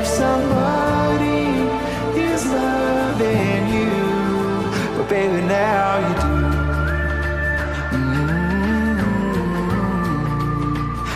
somebody is loving you But baby, now you do mm -hmm.